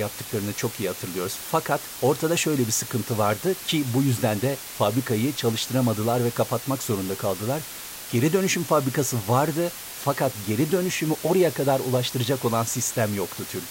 yaptıklarını çok iyi hatırlıyoruz. Fakat ortada şöyle bir sıkıntı vardı ki bu yüzden de fabrikayı çalıştıramadılar ve kapatmak zorunda kaldılar. Geri dönüşüm fabrikası vardı fakat geri dönüşümü oraya kadar ulaştıracak olan sistem yoktu